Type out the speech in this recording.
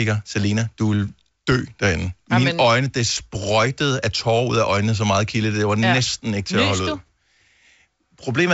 Selina, du vil dø derinde. Mine Amen. øjne, det sprøjtede af tårer ud af øjnene, så meget kilde, det var ja. næsten ikke til at holde du? ud. Problemet